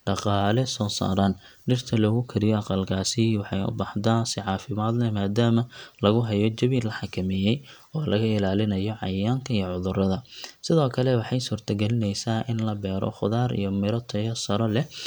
dhaqaale soo saaraan. Dhirta lagu koriyo aqalkaasi waxay u baxdaa si caafimaad leh maadaama lagu hayo jawi la xakameeyey oo laga ilaalinayo cayayaanka iyo cudurrada. Sidoo kale waxay suurtagelinaysaa in la beero khudaar iyo miro tayo sare leh